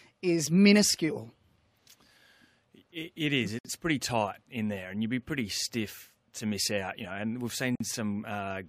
is minuscule. It, it is. It's pretty tight in there, and you'd be pretty stiff to miss out. You know, and we've seen some uh,